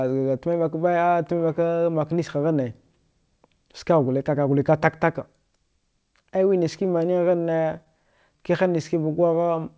zgaga tmimak baya tmimaknisha ghanne skagh gole kakagh gole ka takataka ai winachski manigh hanne kiha nichskiba gwagha